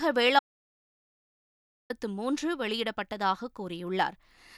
வேளாண்மை இருபத்தி மூன்று வெளியிடப்பட்டதாக கூறியுள்ளார்